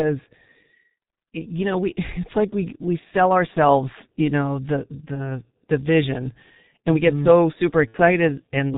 because you know we it's like we we sell ourselves you know the the the vision and we get mm so super excited and